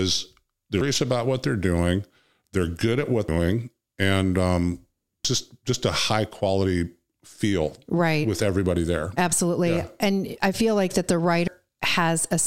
is they're serious about what they're doing, they're good at what doing, and um, just just a high quality feel right with everybody there. Absolutely, yeah. and I feel like that the writer has a